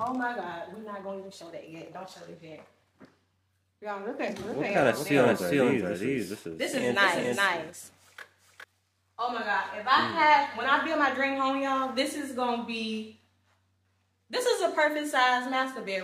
Oh my God, we're not gonna even show that yet. Don't show it yet. Y'all look at What kind of ceilings are these? This is. This is nice. Oh my God, if I mm. had, when I build my dream home, y'all, this is gonna be this is a perfect size master bedroom.